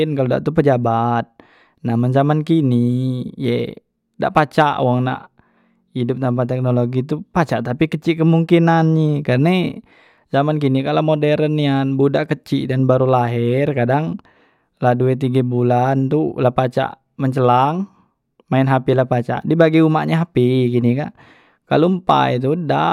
kalu dak tu pejabat, nah men zaman kini ye dak pacak wong nak idop tanpa teknologi tu, pacak tapi kecik kemungkinannye karne zaman kini kak la modern nian budak kecik nian baru laher kadang la due tige bulan tu la pacak mencelang, main hp la pacak, dibagi umaknye hp gini kak, kalu mpai tu